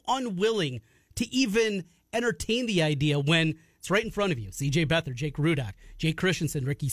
unwilling to even entertain the idea when it's right in front of you. CJ Beathard, Jake Rudock, Jake Christensen, Ricky